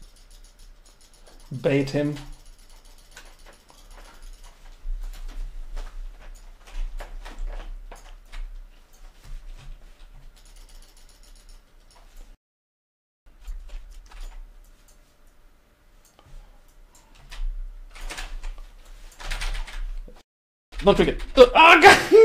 Bait him. Non-triggered. Oh, God!